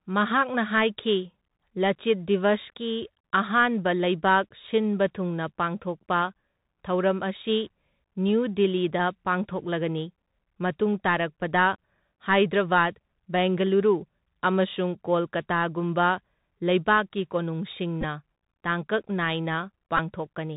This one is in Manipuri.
ꯃꯍꯥꯛꯅ ꯍꯥꯏꯈꯤ, ꯂꯥꯆꯤꯠ ꯗꯤꯚꯁ ꯀꯤ ꯑꯍꯥꯟꯕ ꯂꯩꯕꯥꯛ ꯁꯤꯅꯕ ꯊꯨꯡꯅ ꯄꯥꯡꯊꯣꯛꯄ ꯊꯧꯔꯝ ꯑꯁꯤ ꯅ꯭ꯌꯨ ꯗꯤꯜꯂꯤꯗ ꯄꯥꯡꯊꯣꯛꯂꯒꯅꯤ, ꯃꯇꯨꯡ ꯇꯥꯔꯛꯄꯗ ꯍꯥꯏꯗꯔꯕꯥꯗ, ꯕꯦꯡꯒꯂꯨꯔꯨ ꯑꯃꯁꯨꯡ ꯀꯣꯜꯀꯥꯇꯥꯒꯨꯝꯕ ꯂꯩꯕꯥꯛꯀꯤ ꯀꯣꯅꯨꯡꯁꯤꯡꯅ ꯇꯥꯡꯀꯛ ꯅꯥꯏꯅ ꯄꯥꯡꯊꯣꯛꯀꯅꯤ꯫